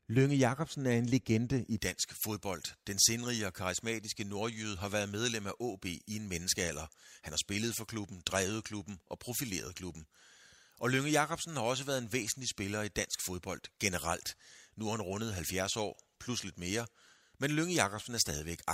Lønge Jacobsen er en legende i dansk fodbold. Den sindrige og karismatiske nordjyde har været medlem af AB i en menneskealder. Han har spillet for klubben, drevet klubben og profileret klubben. Og Lønge Jacobsen har også været en væsentlig spiller i dansk fodbold generelt. Nu har han rundet 70 år, plus lidt mere. Men Lønge Jacobsen er stadigvæk